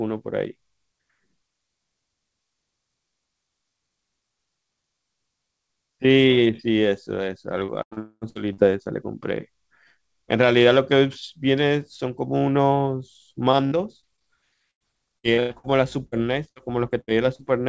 alguno por ahí. Sí, sí, eso es. algo- alguna consolita de esa le compré. En realidad lo que es- viene son como unos mandos que eran como la Super NES, lo- como los que traía la Super